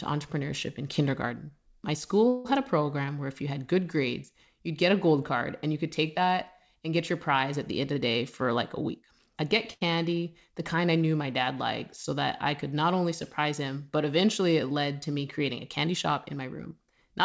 entrepreneurship in kindergarten. My school had a program where if you had good grades, you'd get a gold card and you could take that and get your prize at the end of the day for like a week. I'd get candy, the kind I knew my dad liked, so that I could not only surprise him, but eventually it led to me creating a candy shop in my room. Not